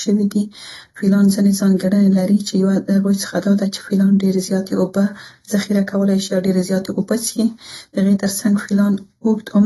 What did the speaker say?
شوي دي. تقریباًد انسان په ډول فیلان ځينې ځانګیړنې لري چې یوه د هغوی څخه دا ده چې فیلان ډیرې زیاتې اوبه ذخیره کولای شي او ډيرې زیاتې اوبه څښي، د هغې تر څنګ فیلان اوږد عمر